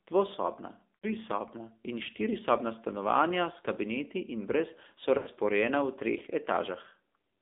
dvosobna, trisobna in štirisobna stanovanja s kabineti ali brez so razporejena v treh etažah.